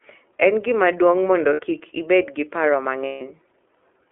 En gima duong’ mondo kik ibed gi paro mang’eny